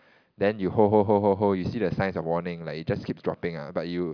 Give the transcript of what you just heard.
then you hold hold hold hold hold you see the signs of warning like it just keeps dropping ah but you